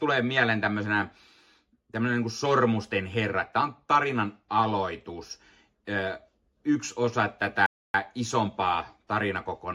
tulee mieleen tämmöisenä tämmöinen niin kuin sormusten herra. Tämä on tarinan aloitus. Ö, yksi osa tätä isompaa tarinakokonaisuutta